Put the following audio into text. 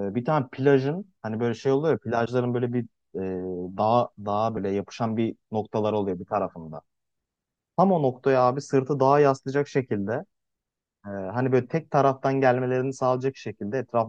bir tane plajın hani böyle şey oluyor ya, plajların böyle bir e, dağ, dağa böyle yapışan bir noktalar oluyor bir tarafında. Tam o noktaya abi sırtı dağa yaslayacak şekilde e, hani böyle tek taraftan gelmelerini sağlayacak şekilde etrafı